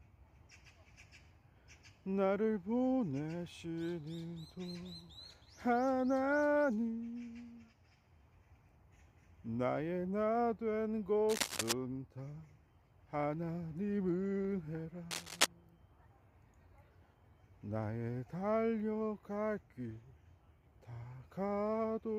나를 보내신이도 하나님 나의 나된 곳은 다 하나님 은해라 나의 달려갈 길 다 가도록